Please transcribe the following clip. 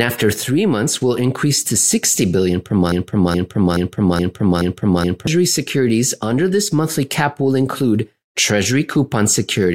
after three months will increase to 60 billion per month. Treasury securities under this monthly cap will include Treasury coupon securities